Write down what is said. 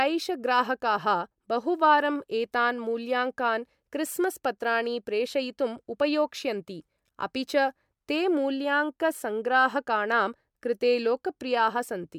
प्रैष ग्राहकाः बहुवारम् एतान् मूल्याङ्कान् क्रिस्मस् पत्राणि प्रेषयितुम् उपयोक्ष्यन्ति, अपि च ते मूल्याङ्कसङ्ग्राहकाणां कृते लोकप्रियाः सन्ति।